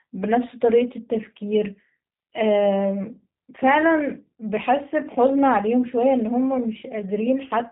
بنفس طريقة التفكير آم، فعلا بحس بحزن عليهم شوية ان هما مش قادرين